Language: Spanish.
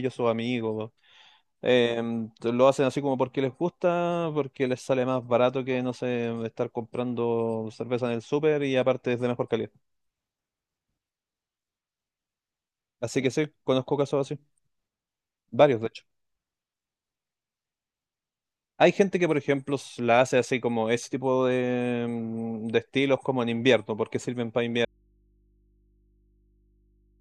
ellos o amigos. Em, lo hacen así como porque les gusta, porque les sale más barato que, no sé, estar comprando cerveza en el súper y aparte es de mejor calidad. Así que sí, conozco casos así, varios de hecho. Hay gente que, por ejemplo, s- la hace así como ese tipo de, mm, de estilos como en invierno, porque sirven para invierno.